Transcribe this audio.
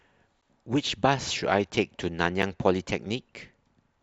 Which Bus should I Take to Nanyang Polytechnic